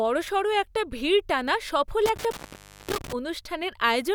বড়সড় একটা ভিড় টানা সফল অনুষ্ঠানের আয়োজন